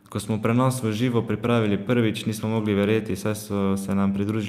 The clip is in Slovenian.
Ko smo prenos v živo pripravili prvič, nismo mogli verjeti, saj so se nam pridružili